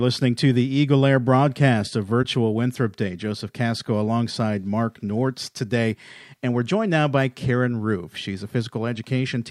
listening to the Eagle Air broadcast of Virtual Winthrop Day. Joseph Casco alongside Mark Nortz today. And we're joined now by Karen Roof. She's a physical education